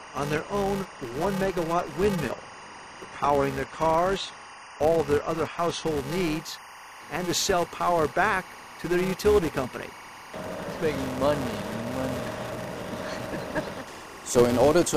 on their own 1 megawatt windmill for powering their cars, all of their other household needs, and to sell power back to their utility company. It's making money, money. so in order to